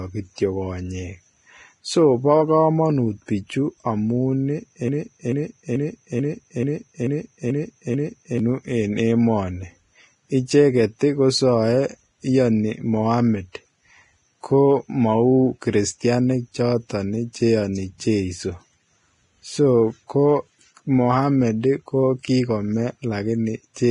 kityoi konyeek so bo kamanut bichu amuun negonuu en emanii icheget ii kosae iyanii Mohamed ko mau ii Christianik che yani jesu so ko Mohammed ii ko meeh lakini